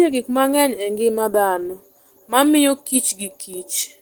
gik mang'eny e ngima dhano ma miyo kich gi kich.